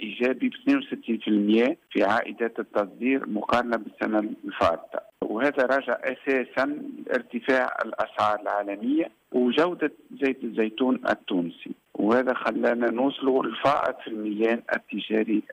إيجابي ب 62% في عائدات التصدير مقارنة بالسنة الفائتة وهذا راجع أساسا لارتفاع الأسعار العالمية وجودة زيت الزيتون التونسي وهذا خلانا نوصله لفائض في الميزان التجاري